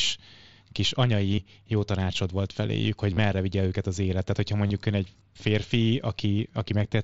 kis anyai jó tanácsod volt feléjük, hogy merre vigye őket az élet. Tehát, hogyha mondjuk ön egy férfi, aki, aki megtetszik